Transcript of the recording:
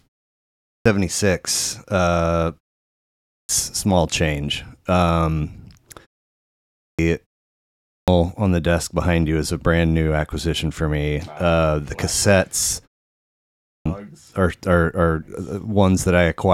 1976, uh, Small Change. Um, the vinyl on the desk behind you is a brand new acquisition for me. Ah, uh, the cassettes um, are, are, are ones that I